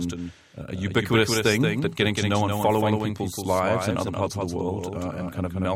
an uh, ubiquitous thing that getting to know and following people's lives in other parts of the world uh, and kind of